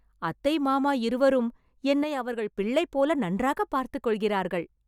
அத்தை மாமா இருவரும், என்னை அவர்கள் பிள்ளை போல நன்றாக பார்த்துக் கொள்கிறார்கள்